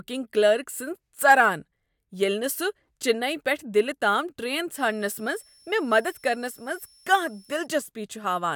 Booking clerk سٕنز ژران ییٚلہ نہٕ سہ چننے پیٹھ دلہ تام ٹرین ژھانڈنس منٛز مےٚ مدد کرنس منٛز کانٛہہ دلچسپی چھ ہاوان۔